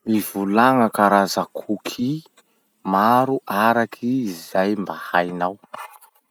Mivolagna karaza cookies maro araky zay mba hainao.